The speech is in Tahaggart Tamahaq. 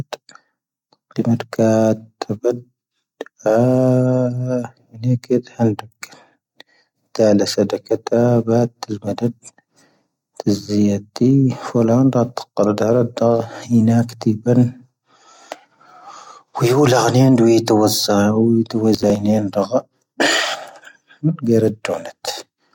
ʻⵇⵉ ⵎⴰⴷⴷⴰⴽāⵜāⴱāⵜ ʻⴰ ʻⵉⵏⴰⵇⴰⵜāⵍ ⴷʻⴰⴽ. ʻⵜāⵍⴰⵙⴰ ⴷʻⴰⴽⴰⵜāⴱāⵜ ʻⴰⴷ ʻⴰⴷ ʻⴰⴷ ʻⴰⴷ ʻⴰⵣⵉⵢⴰⵜī. ʻⴼo ʻⵍā ʻⴰⴷ ʻⴰⵜ ʻⵇⴰⵔⵉⴷā ʻⴰⴷ ʻⴰ ʻⵉⵏⴰⵇⵜīⴱāⵏ. ʻⵓ ん ⵍā ʻⵉⵏⴰ ʻⴰ ʻⵉⴷ ʻⵜⴰⵡⴰⵜ ʰⴰ ʻⵓ ʻⵉ ʻⵜⴰⵡⴰⵙ ʻⴷⴰ ʻⵉⵏⴰ ʻⴰⵜ ʻⴰⴽ. ʻⴳⴻⵜ ʰⴰⴷ ʻⴰⵀ ʻⵜⴰⵡⵏⴰⵜ.